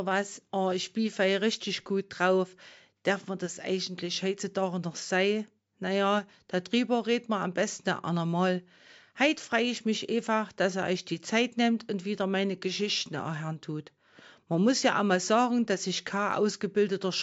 was? Oh, ich bin richtig gut drauf. Darf man das eigentlich heutzutage noch sein? Naja, darüber redet man am besten andermal. Heit freue ich mich einfach, dass ihr euch die Zeit nehmt und wieder meine Geschichten erhören tut. Man muss ja einmal sagen, dass ich kein ausgebildeter